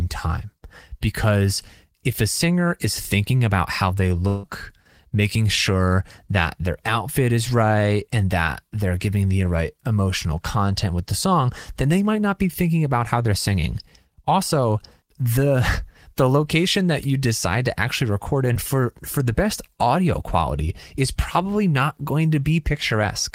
time. Because if a singer is thinking about how they look, making sure that their outfit is right and that they're giving the right emotional content with the song, then they might not be thinking about how they're singing. Also, the the location that you decide to actually record in for for the best audio quality is probably not going to be picturesque.